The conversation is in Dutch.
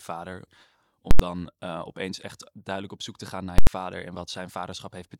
vader, om dan eh, opeens echt duidelijk op zoek te gaan naar vader en wat zijn vaderschap heeft